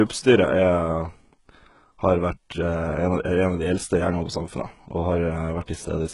Klubbstyret er har vært en av de er en av de eldste gjengene på Samfundet, og har vært til stede